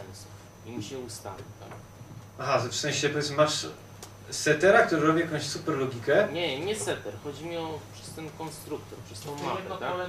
sensu i mi się ustawi, tak? Aha, w sensie powiedzmy masz setera, który robi jakąś super logikę? Nie, nie setter, chodzi mi o przez ten konstruktor, przez tą mapę, tak?